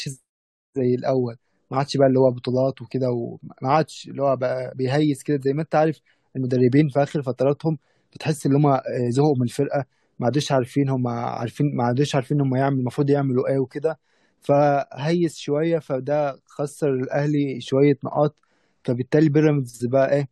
زي الاول ما عادش بقى اللي هو بطولات وكده وما عادش اللي هو بقى بيهيس كده زي ما انت عارف المدربين في اخر فتراتهم بتحس ان هم زهقوا من الفرقه ما عادوش عارفين هم عارفين ما عادوش عارفين هم يعمل المفروض يعملوا ايه وكده فهيس شوية فده خسر الأهلي شوية نقاط فبالتالي بيراميدز بقى ايه